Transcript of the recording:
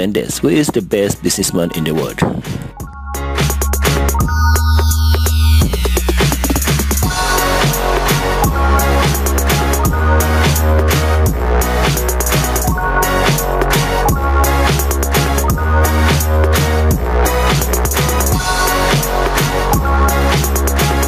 Mendes, who is the best businessman in the world.